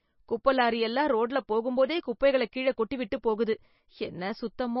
குப்ப லாரி எல்லாம் ரோட்ல போகும்போதே குப்பைகளை கீழ கொட்டி விட்டுப் போகுது... என்ன சுத்தமோ